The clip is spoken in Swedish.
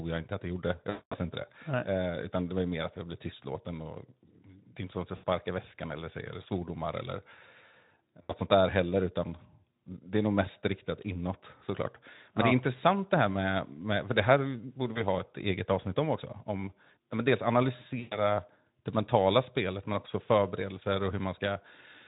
jag inte att det gjorde, jag inte det. Eh, utan det var ju mer att jag blev tystlåten och det är inte så att jag sparkar väskan eller säger svordomar eller sånt där heller, utan det är nog mest riktat inåt såklart. Men ja. det är intressant det här med, med, för det här borde ha ett eget avsnitt om också, om men dels analysera det mentala spelet men också förberedelser och hur man ska